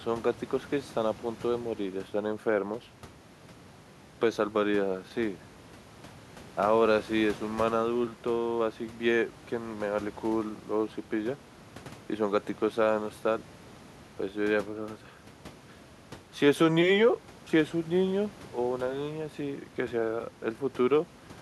son gaticos que están a punto de morir, están enfermos, pues salvaría, sí. Ahora, sí es un man adulto, así bien, que me vale culo, si Y son gaticos sanos, tal. Pues yo diría, pues, si es un niño, si es un niño o una niña, sí, que sea el futuro,